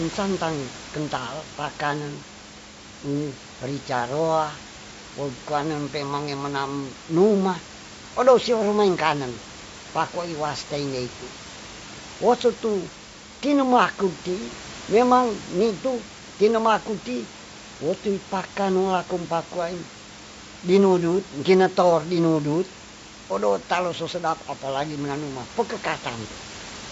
santang kental pakanan rica roha bukanan pemang menang numa odo searumekenan pako waiteneiti wosotu timokuti memang nitu tinamakuti wotoi pakainola kompain dinudut kinotor dinudut odo taloso sedap apalagi mennuma pekekatan